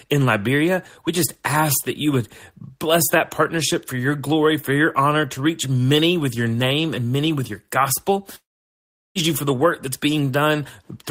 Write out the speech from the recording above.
in Liberia. We just ask that you would bless that partnership for your glory, for your honor, to reach many with your name and many with your gospel. you for the work that's being done